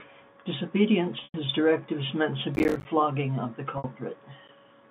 Disobedience his directives meant severe flogging of the culprit.